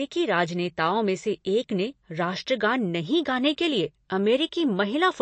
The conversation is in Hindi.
राजनेताओं में से एक ने राष्ट्रगान नहीं गाने के लिए अमेरिकी महिला